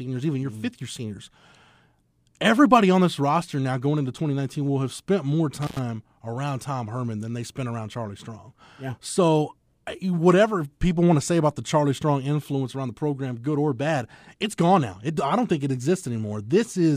seniors, even your mm-hmm. fifth year seniors everybody on this roster now going into 2019 will have spent more time around Tom Herman than they spent around Charlie Strong. Yeah. So whatever people want to say about the Charlie Strong influence around the program, good or bad, it's gone now. It, I don't think it exists anymore. This is